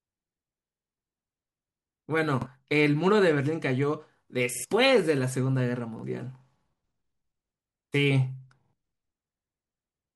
Bueno, el muro de Berlín cayó después de la Segunda Guerra Mundial. Sí.